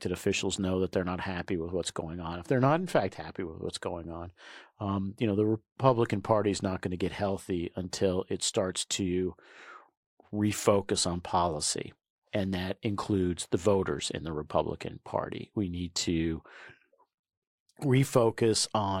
officials know that they're not happy with what's going on. If they're not, in fact, happy with what's going on, um, you know, the Republican Party is not going to get healthy until it starts to refocus on policy and that includes the voters in the Republican Party. We need to refocus on